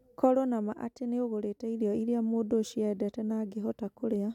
Korũo na ma atĩ nĩ ũgũrĩte irio iria mũndũ ũcio endete na angĩhota kũrĩa.